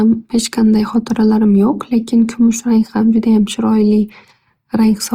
hech qanday xotiralarim yo'q. Lekin kumush rang ham judayam chiroyli rang